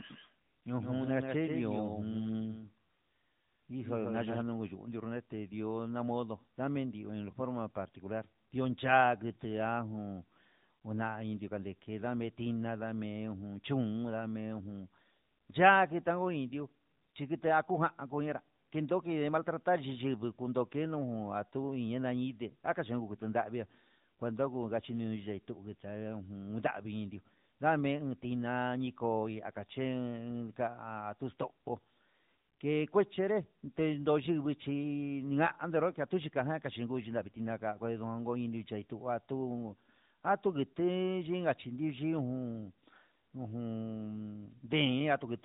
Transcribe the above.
junia chine'óñuu ujun hijo nayukano nuu yuyete ihó ngo namodo nanien digo ni forma particular dion cha'ati che'a jun una ndikaniga nden he tiná ndame uun hu chún ndame uun ya'á ke taniu indió chikta kuna'a nayenrá kitonke iin nachinda'a kindoki martratar yiyivii ndundoké henu atun yuna indé akachun ndunden ndavi'a kuenta ko'o kachinuyei tuketa ujun ndavii ndame tiná yin ko'o inka chen ya'a tuu exto'o ke kuechenre tendo yinguichí, ningaka yuketa ajan kachinro ni tiná ndaka kuenro inki cheitu ngua tun atuetin yin inka chindin diun, un ujun ndeiyan tukete